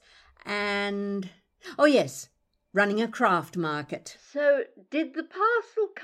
and. Oh, yes, running a craft market. So, did the parcel